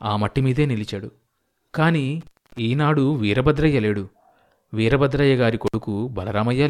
ఆ మట్టిమీదే నిలిచాడు కాని ఈనాడు వీరభద్రయ్య లేడు వీరభద్రయ్య గారి కొడుకు బలరామయ్య